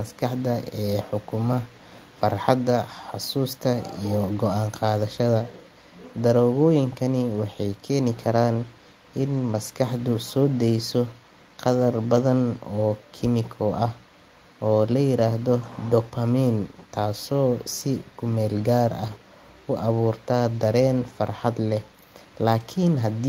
maskaxda ee xukuma farxadda, xasuusta, iyo go'aan qaadashada. Daroogooyinkani waxay keeni karaan in maskaxdu soo deyso qaddar badan oo kiimiko ah oo la yiraahdo dopamine, taasoo si kumeelgaar ah u abuurta dareen farxad leh, laakiin haddii